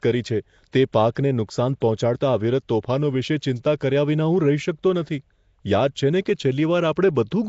કરી છે તે પાકને નુકસાન પહોંચાડતા અવિરત તોફાનો વિષે ચિંતા કર્યા વિના હું રહી શકતો નથી. યાદ છે ને કે છેલ્લી વાર આપણે બધું